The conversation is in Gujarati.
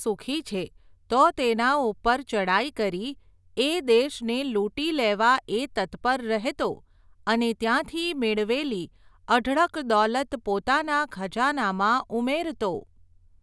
સુખી છે, તો તેના ઉપર ચડાઈ કરી, એ દેશને લૂંટી લેવા એ તત્પર રહેતો, અને ત્યાંથી મેળવેલી અઢળક દોલત પોતાના ખજાનામાં ઉમેરતો.